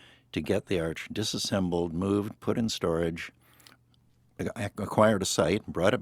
to get the arch disassembled, moved, put in storage, acquired a site, brought it